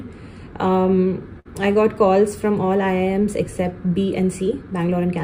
um, I got calls from all IIMs except B and C Bangalore and